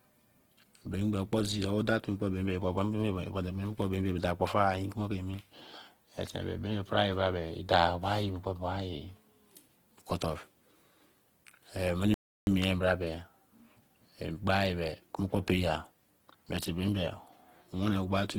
o- nu dau ofu, dan kpo fa yein ke mie feoror agba beh keme kpo pei-ya,